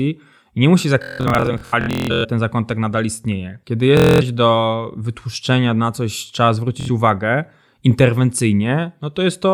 i nie musi za każdym razem chwalić, że ten zakątek nadal istnieje. Kiedy jest coś do wytłuszczenia, na coś trzeba zwrócić uwagę interwencyjnie, no to jest